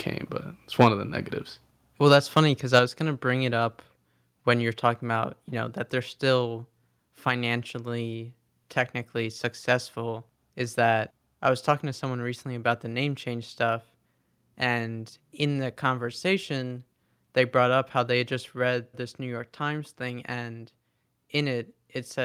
became? But it's one of the negatives. Well, that's funny because I was gonna bring it up when you're talking about you know that they're still financially, technically successful. Is that I was talking to someone recently about the name change stuff and in the conversation, they brought up how they had just read this New York Times thing, and in it, it said